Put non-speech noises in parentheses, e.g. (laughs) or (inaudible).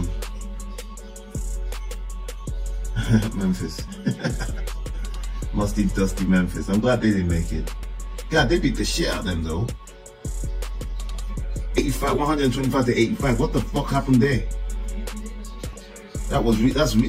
(laughs) Memphis. (laughs) Musty, dusty Memphis. I'm glad they didn't make it. God, they beat the shit out of them though. 85, 125 to 85. What the fuck happened there? That was that's